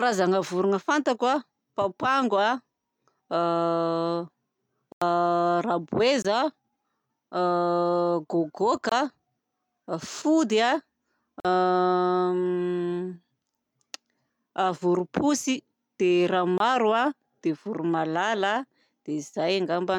Karazana vorona fantako a papango a raboeza a gôgôka a fody a vorompotsy dia ramaro dia voromailala dia zay ngambany.